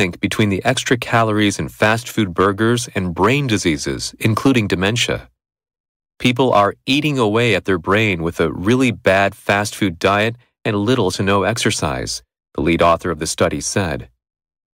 between the extra calories in fast food burgers and brain diseases, including dementia. People are eating away at their brain with a really bad fast food diet and little to no exercise, the lead author of the study said.